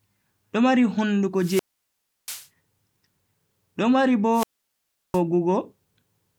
do mari hunduko do mari Bo woggugo